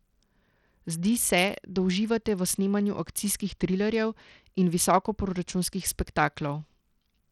Zdi se, da uživate v snemanju akcijskih trilerjev in visokoproračunskih spektaklov.